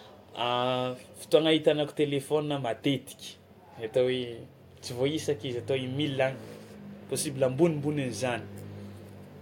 Fotoana itanako telefaonina matetiky, atao hoe tsy voaisako izy atao i mille a, possible ambonimbonin'izany.